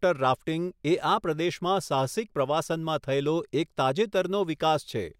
Rafting એ આ પ્રદેશમાં સાહસિક પ્રવાસનમાં થયેલો એક તાજેતરનો વિકાસ છે.